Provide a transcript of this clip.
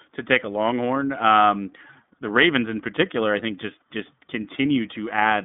to take a Longhorn. Um, the Ravens, in particular, I think just just continue to add.